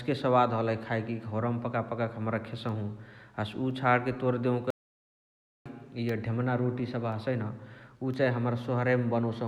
सवाद हलही खाइके इय घौरावामा पका पकाके हमरा खेसहु । हसे उअ चाडके तोर देहु इय ढेमना रोटी सबहा हसइन उअ चाही हमरा सोहराइमा बनोसहु